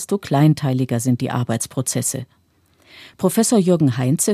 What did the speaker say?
desto kleinteiliger sind die Arbeitsprozesse Professor Jürgen Heinze